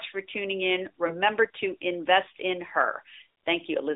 for tuning in. Remember to invest in her. Thank you, Elizabeth.